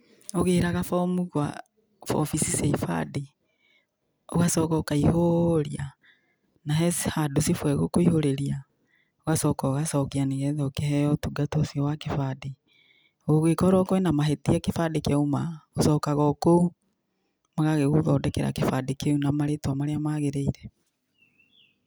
Ũgĩraga bomu kwa obici cia ibandĩ, ũgacoka ũkaihũũria na he handũ cibũ egũkũihũrĩria, ũgacoka ũgacokia nĩgetha ũkĩheyo ũtungata ũcio wa kĩbandĩ. Gũgĩkorwo kwĩna mahĩtia kĩbandĩ kĩauma, ũcokaga kũu, magagĩgũthondekera kĩbandĩ kĩu na marĩtwa marĩa magĩrĩire.